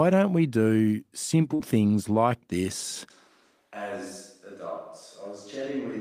don't we do simple things like this as adults? I was chatting with the